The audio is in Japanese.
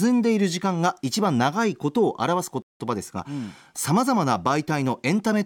んでいる時間が一番長いことを表す言葉ですがさまざまな媒体のエンタメ